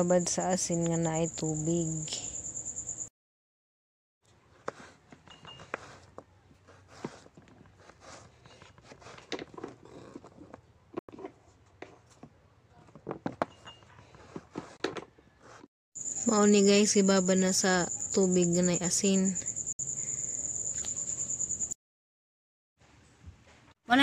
ibabad sa asin nga na ay tubig. mauni guys ibaba na sa tubig na asin Wala